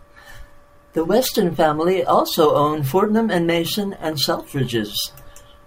The Weston family also own Fortnum and Mason and Selfridges.